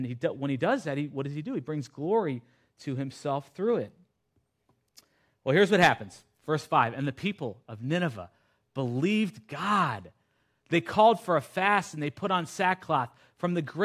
he, when he does that, he, what does he do? He brings glory to himself through it. Well, here's what happens. Verse 5 And the people of Nineveh believed God. They called for a fast and they put on sackcloth from the